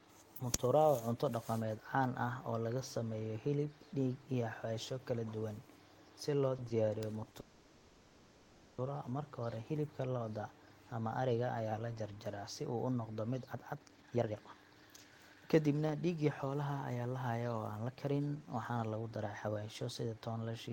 Mutura waa cunto dhaqameed caan ah oo laga sameeyo hilib, dhiig, iyo xawaashyo kala duwan. Si loo diyaariyo mutura, marka hore hilibka lo’da ama ari-ga ayaa la jarjaraa si uu u noqdo cadcad yaryar. Kadibna, dhiigii xoolaha ayaa la hayaa oo aan la karin, waxaana lagu daraa xawaashyo sida toon la